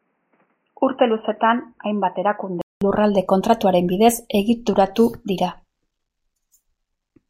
Urte luzetan, hainbat erakunde Lurralde Kontratuaren bidez egituratu dira.